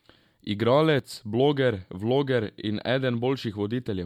Igralec, bloger, vloger in eden boljših voditeljev.